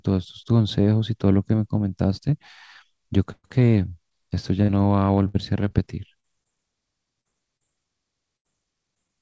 todos estos consejos y todo lo que me comentaste, yo creo que esto ya no va a volverse a repetir.